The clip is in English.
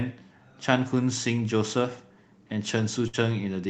Chan Khun Sing Joseph and Chen Sucheng in the